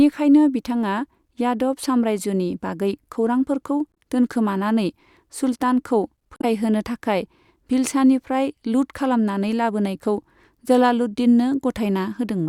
बिनिखायनो, बिथाङा यादव सामरायजोनि बागै खौरांफोरखौ दोनखोमानानै, सुल्तानखौ फोथायहोनो थाखाय भिलसानिफ्राय लुट खालामनानै लाबोनायखौ जलालुद्दिननो गथायना होदोंमोन।